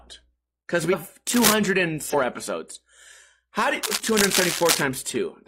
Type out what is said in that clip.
out? Because we have 274 episodes. How do 274 times two?